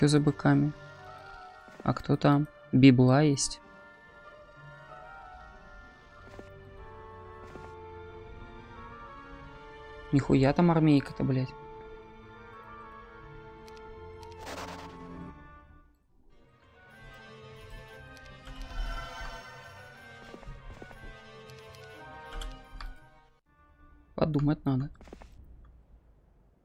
за быками? А кто там? Библа есть? Нихуя там армейка-то, блядь.